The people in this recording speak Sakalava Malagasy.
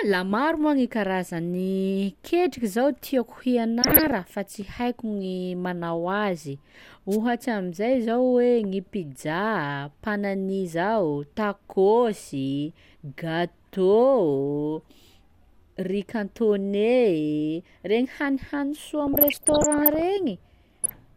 la maro moa gny karazan'ny ketriky zao tiako hianara fa tsy haiko gny manao azy, ohatsy am'izay zao hoe gny pizza, panani zao, tacos i, gâteau, riz cantonais, reny hanihany soa amy restaurant regny.